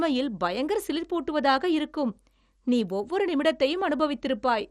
உண்மையில் பயங்கர சிலிர்ப்பூட்டுவதாக இருக்கும், நீ ஒவ்வொரு நிமிடத்தையும் அனுபவித்திருப்பாய்.